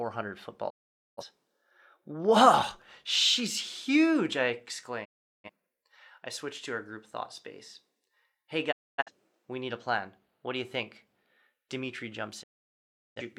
400 football Whoa, she's huge! I exclaim. I switch to our group thought space. Hey guys, we need a plan. What do you think? Dimitri jumps Shoot